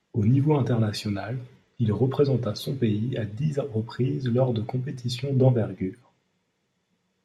Au niveau international, il représenta son pays à dix reprises lors de compétitions d'envergures.